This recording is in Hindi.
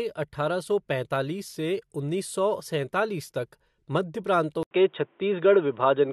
अठारह सौ पैंतालीस से उन्नीस सौ सैंतालीस तक मध्य प्राँतों के छत्तीसगढ़ विभाजन